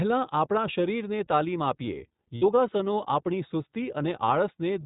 પહેલાં આપણા શરીરને તાલીમ આપીએ. યોગાસનો આપણી સુસ્તી અને આળસને